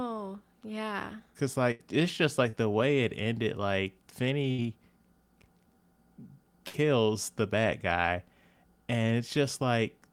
yeah. Cuz like it's just like the way it ended like Finney kills the bad guy, and it's just like